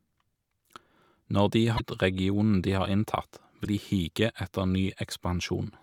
Når de har regionen de har inntatt, de hige etter ny ekspansjon.